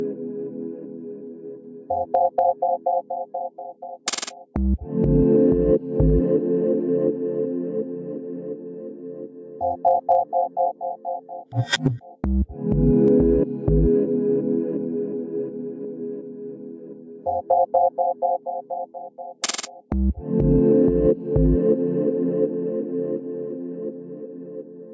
you